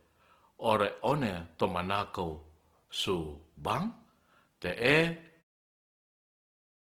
ore one tomanakou su bank te'e men